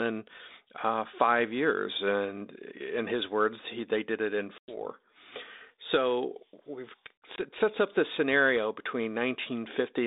in five years, and in his words, he, they did it in four. So we've it sets up this scenario between 1950